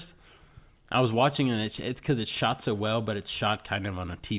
I was watching and it's it's because it's shot so well, but it's shot kind of on a